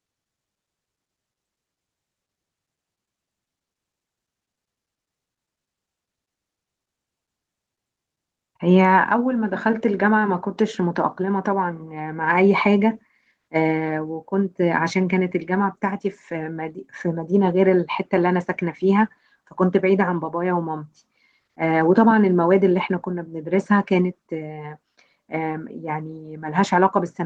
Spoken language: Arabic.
هي اول ما دخلت الجامعه ما كنتش متاقلمه طبعا مع اي حاجه آه وكنت عشان كانت الجامعه بتاعتي في مدي في مدينه غير الحته اللي انا ساكنه فيها فكنت بعيده عن بابايا ومامتي آه وطبعا المواد اللي احنا كنا بندرسها كانت آه آه يعني ملهاش علاقه بالثانويه